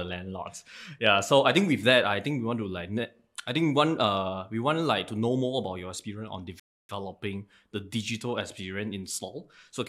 landlords. Yeah. So I think with that, I think we want to like I think one uh, we want like to know more about your experience on developing the digital experience in Seoul. So